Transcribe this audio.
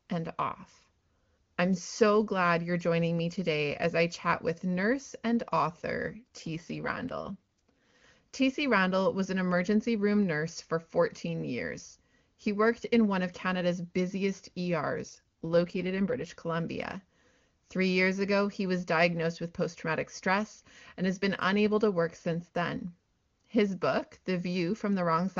and off. I'm so glad you're joining me today as I chat with nurse and author TC Randall. TC Randall was an emergency room nurse for 14 years. He worked in one of Canada's busiest ERs, located in British Columbia. Three years ago, he was diagnosed with post traumatic stress and has been unable to work since then. His book, The View from the Wrong